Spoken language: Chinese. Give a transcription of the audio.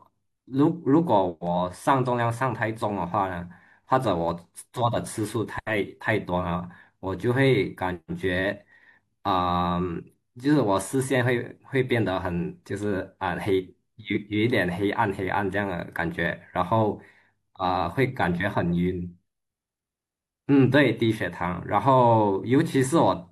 如如果我上重量上太重的话呢，或者我做的次数太太多了。我就会感觉，啊、就是我视线会会变得很，就是啊黑，有有一点黑暗黑暗这样的感觉，然后啊、会感觉很晕，嗯，对，低血糖，然后尤其是我